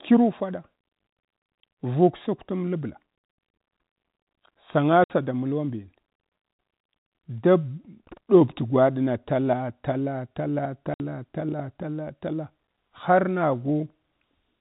kyir ufaɗa vuk suktum lbla sangasa da mulwa mbin dab ɗab t gwaɗna tala tala tala tala tala tala tala har nagu